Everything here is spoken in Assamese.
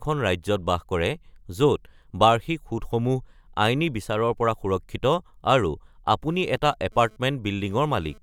এখন ৰাজ্যত বাস কৰে য’ত বাৰ্ষিক সূদসমূহ আইনী বিচাৰৰ পৰা সুৰক্ষিত আৰু আপুনি এটা এপাৰ্টমেণ্ট বিল্ডিঙৰ মালিক।